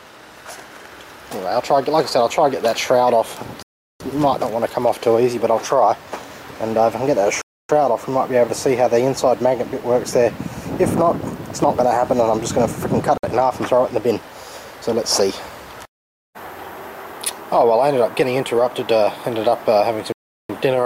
Anyway, I'll try, like I said, I'll try to get that shroud off. It might not want to come off too easy, but I'll try and uh, if I can get that shroud off we might be able to see how the inside magnet bit works there if not it's not going to happen and I'm just going to freaking cut it in half and throw it in the bin so let's see oh well I ended up getting interrupted uh, ended up uh, having some dinner